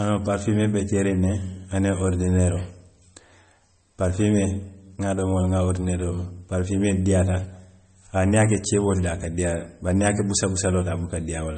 woo parifiimee be keeriŋ ne, aniŋ oridineeroo, parifiimee n ŋa a domo le, n ŋa oridineeroo domo, parifiimee le diyaata haa niŋ i ye a ke ceeboo ti. a ka diyaa le bari niŋ i ye a ke busabusaloo ti, a buka diyaa wo